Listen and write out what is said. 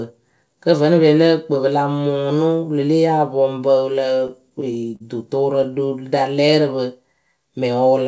Kɨ vǝ́nɨŋ pɨ ya pɨ lǝ́ǝ kpɨ pɨ la mʊʊnʊ pɨ le lée ye apɔŋpǝ wɨ lǝ ee dʊtʊʊrǝ ɖo ɖa lɛɛ rɨ pɨ, mɛŋwǝ wɨ